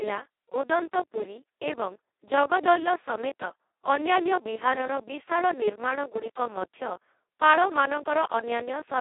ଓଦନ୍ତପୁରୀ, ଏବଂ ଜଗଦ୍ଦଲ ସମେତ ଅନ୍ୟାନ୍ୟ ବିହାରର ବିଶାଳ ନିର୍ମାଣଗୁଡ଼ିକ ମଧ୍ୟ ପାଳମାନଙ୍କର ଅନ୍ୟାନ୍ୟ